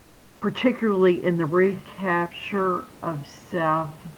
particularly in the recapture of South